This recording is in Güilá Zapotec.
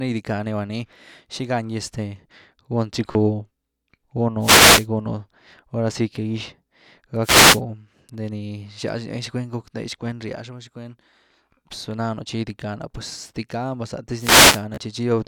ni gydcaa ni va, ní xigán gy este gun’zicku gunu este gunu este ahora si que gack zycku de ni xlia zy, hey! Tchicwen guck nde, tchickewn ryaxruni, tchickewn pues va nanu tchi gidickany ah pues rdicaany va zathi diz ni rdican chi-chiru